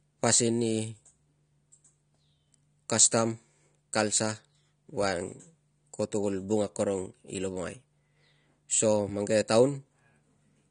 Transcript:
pasin i culture, custom voi ang ko tukul bung i lovongai so man keve tuan